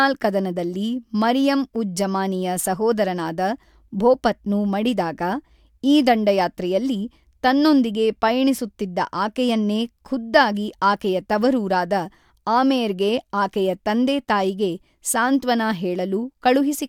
ಕದನದಲ್ಲಿ ಮರಿಯಮ್-ಉಜ್-ಜಮಾನಿಯ ಸಹೋದರನಾದ ಭೋಪತ್‌ನು ಮಡಿದಾಗ, ಈ ದಂಡಯಾತ್ರೆಯಲ್ಲಿ ತನ್ನೊಂದಿಗೆ ಪಯಣಿಸುತ್ತಿದ್ದ ಆಕೆಯನ್ನೇ ಖುದ್ದಾಗಿ ಆಕೆಯ ತವರೂರಾದ ಆಮೇರ್‌ಗೆ ಆಕೆಯ ತಂದೆತಾಯಿಗೆ ಸಾಂತ್ವನ ಹೇಳಲು